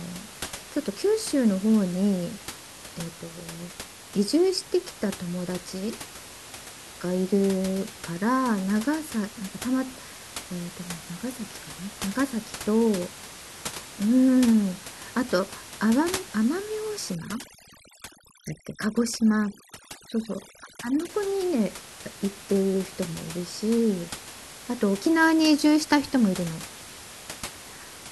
ちょっと九州の方にえっと移住してきた友達がいるから長さなんかたまえっとね長崎かな長崎とうんあと奄美奄美大島だっけ鹿児島そうそうああの子にね行ってる人もいるしあと沖縄に移住した人もいるの